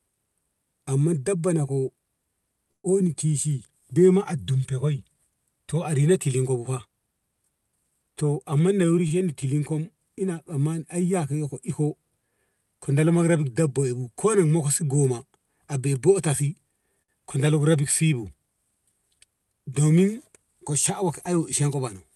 amma dabba na ko oni tishi bei ma dunfo koi to a rina tilinko bu fa to amma na wurin shen tilin ko ina tsammani ayya ko yokon iko ko dalma ramin dabba u bu ko da moksi goma a bi bottasi kadolu rabu si bu domin ko shaawa ku ayyo ishan ko bano.